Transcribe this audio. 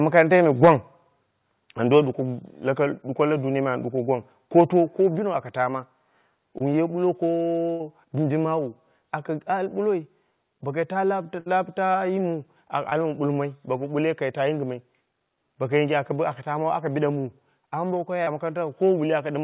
makarantai me gwang, an do ɗuko lakatɗuko la duniyai me an gwang, ko to, ko binio aka taama. Wun ye ɓullo ko bing bing maamu aka al ɓulloi, bo kai ta tab yi mu aka ali wun ɓulmai, boku ɓule ka ta yingɨmai, boko yinge aka taami aka bide muu amma bo wo kai yol makarantau ko wu ɓulli aka